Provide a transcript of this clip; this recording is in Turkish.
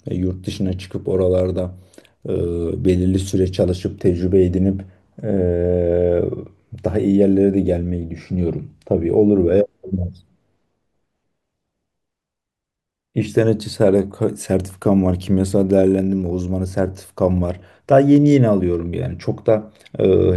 e, yurt dışına çıkıp oralarda e, belirli süre çalışıp tecrübe edinip e, daha iyi yerlere de gelmeyi düşünüyorum. Tabii olur veya olmaz. İş denetçi sertifika- sertifikam var. Kimyasal değerlendirme uzmanı sertifikam var. Daha yeni yeni alıyorum yani. Çok da e,